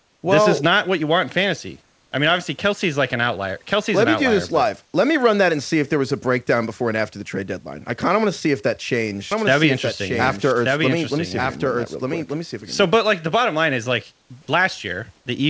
well, this is not what you want in fantasy. I mean, obviously, Kelce's like an outlier. Kelce's let me outlier, do this but... live. Let me run that and see if there was a breakdown before and after the trade deadline. I kind of want to see if that changed. That'd be interesting. Yeah. After let me let me see if I can run that real quick. So, but like the bottom line is like last year, the